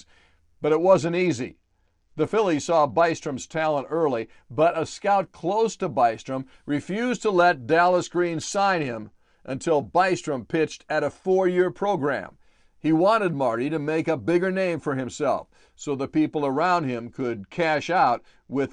but it wasn't easy. The Phillies saw Bystrom's talent early, but a scout close to Bystrom refused to let Dallas Green sign him until Bystrom pitched at a four year program he wanted Marty to make a bigger name for himself so the people around him could cash out with